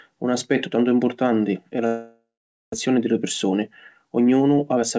Un aspettu tantu importanti è la sincronizzazioni di li pirsuni, ognunu havi a